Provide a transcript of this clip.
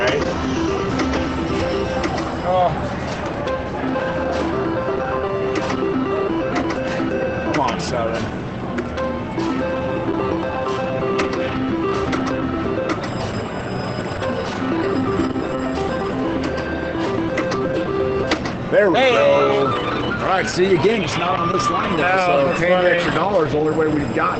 There we hey. go. All right, see, again, it's not on this line, though, no, so paying funny. extra dollars the only way we've gotten